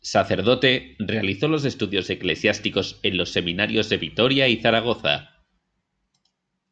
Sacerdote, realizó los estudios eclesiásticos en los Seminarios de Vitoria y Zaragoza.